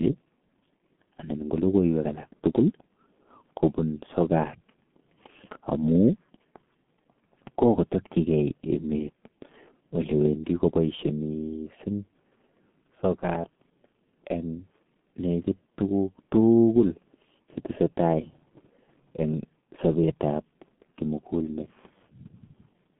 anan ko logoiywek alak tugul kobun sokat amu kokotakyigei emet olewendi kotakyinge mising sokat eng negit tuguk tugul chetesetai en sobetab kimugulmet.